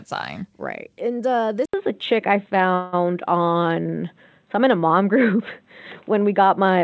sign. Right. And uh, this is a chick I found on. So I'm in a mom group when we got my my little